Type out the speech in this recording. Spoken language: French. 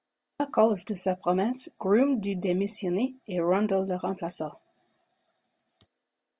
À cause de sa promesse, Groom dut démissionner et Rundle le remplaça.